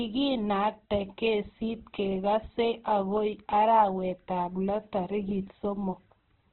Kikinaktae kesiit kekasei akoi arawetab lo tarik somok.